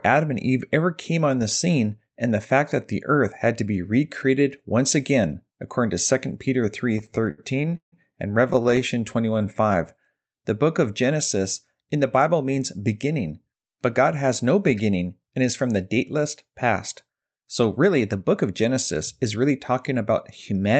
Adam and Eve ever came on the scene, and the fact that the earth had to be recreated once again, according to 2 Peter 3 13 and Revelation 21 5. The book of Genesis in the Bible means beginning, but God has no beginning and is from the dateless past. So, really, the book of Genesis is really talking about humanity's